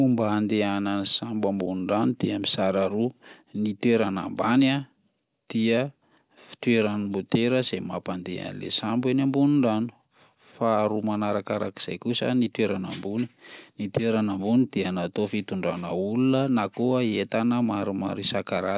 fomba handehanan'ny sambo ambony rano dia mizara roa: ny toerana ambany a dia fitoeran'ny motera zay mampandeha an'le sambo eny ambony rano; faharoa manarakarak'izay kosa ny toerana ambony, ny toerana ambony dia natao fitondrana olona na koa entana maromaro isan-karazany.